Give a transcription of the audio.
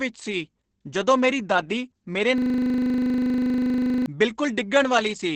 ਵਿੱਚ ਸੀ ਜਦੋਂ ਮੇਰੀ ਦਾਦੀ ਮੇਰੇ ਬਿਲਕੁਲ ਡਿੱਗਣ ਵਾਲੀ ਸੀ।